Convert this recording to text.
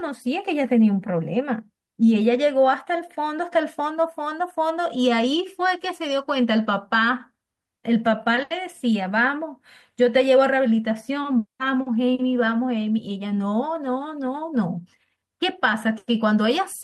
reconocía que ella tenía un problema y ella llegó hasta el fondo, hasta el fondo, fondo, fondo y ahí fue que se dio cuenta el papá. El papá le decía, vamos, yo te llevo a rehabilitación, vamos, Amy, vamos, Amy. Y ella, no, no, no, no. ¿Qué pasa? Que cuando ella